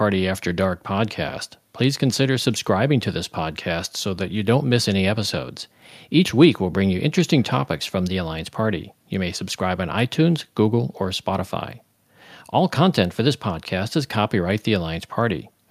Party After Dark podcast. Please consider subscribing to this podcast so that you don't miss any episodes. Each week will bring you interesting topics from the Alliance Party. You may subscribe on iTunes, Google, or Spotify. All content for this podcast is copyright the Alliance Party.